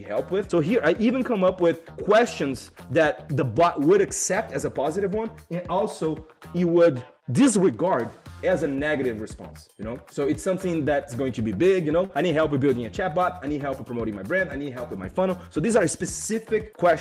help with. So here I even come up with questions that the bot would accept as a positive one and also it would disregard as a negative response, you know? So it's something that's going to be big, you know? I need help with building a chatbot, I need help with promoting my brand, I need help with my funnel. So these are specific